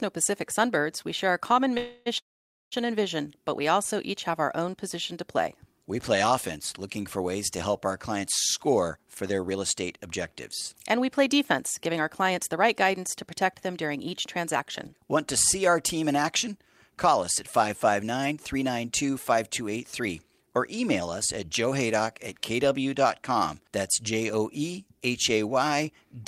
Pacific Sunbirds, we share a common mission and vision, but we also each have our own position to play. We play offense, looking for ways to help our clients score for their real estate objectives. And we play defense, giving our clients the right guidance to protect them during each transaction. Want to see our team in action? Call us at 559 392 5283 or email us at joehaydock at kw.com. That's J O E H A Y